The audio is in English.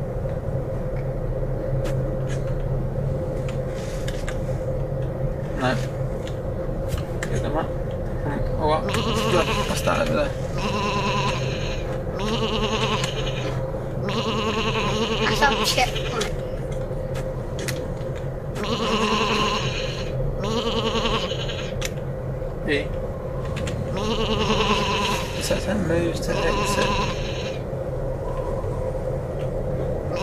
No. Get them up. Hmm. Oh, what? What's that over there? Some chip. Hey. Is that then moves to exit?